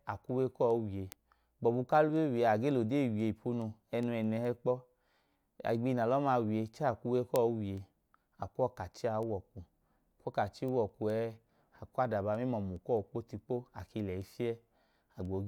akw’uwe kuwọ wiye, gbọbu ka l’uwe wiye a age lode wiye ipunu ẹnoo w’ẹnẹ kpọ igbihi na lọma wiye a-akwulve kuwọ wiye akw’ọkachi a w’ọku. Akw’ọkachi a woku ẹẹ akw’ adaba kuwọ men’ọmu kpotikpo, ake lẹyi fie afboo